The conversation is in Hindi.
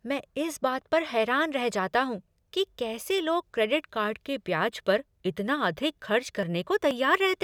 मैं इस बात पर हैरान रह जाता हूँ कि कैसे लोग क्रेडिट कार्ड के ब्याज पर इतना अधिक खर्च करने को तैयार रहते